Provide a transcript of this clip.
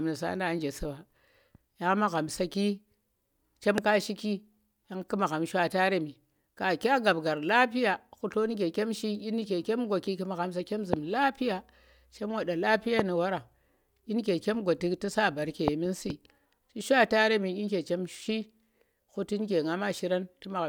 nu̱ sa nda a nje su̱ mɓa yang magham saki chem ka shiki yanf ku̱ magham shwataremi ku̱ aa kya gaɓ nggar lapiya khu̱lo nu̱ ke chem shi, ɗyi nu̱ ke chem gwaki ku̱ magham sa chem zu̱m lapiya chem wada lapiya nu̱ wara ɗyi nu̱ ke chem gwaki tu̱ sa mbarke ye mu̱ng su̱ tu̱ shwatare mi ɗyi nu̱ ke chem shi ghu̱ti nu̱ ke nga ma shirang tu̱ magham